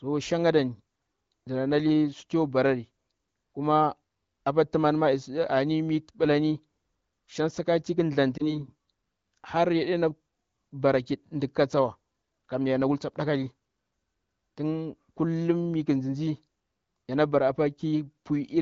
so shanga dana nali su tu yo barari kuma. Apa timan ma ani mi mblani anti thjdantini, syaɗena bara ki ndikka ka tsawa, kaa tum lauhum m ndza ndzi yana bara apa ki purey